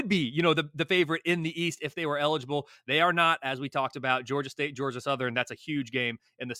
be, you know, the, the favorite in the East if they were eligible. They are not, as we talked about, Georgia State, Georgia Southern. That's a huge game in the